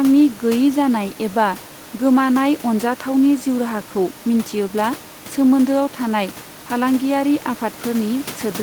गैयैजानाय एबा गोमानाय अनजाथावनि जिउराहाखौ मिन्थियोब्ला सोमोन्दोआव थानाय फालांगियारि आफादफोरनि सोद्रोमा